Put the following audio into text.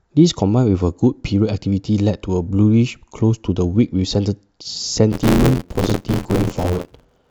this combined with A good period activity led to A bullish close to the week with centre sentiment positive going forward